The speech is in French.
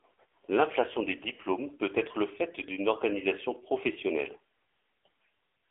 L'inflation des diplômes peut être le fait d'une organisation professionnelle.